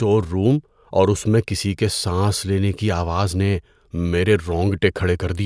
روم اور اس میں کسی کے سانس لینے کی آواز نے میرے رونگٹے کھڑے کر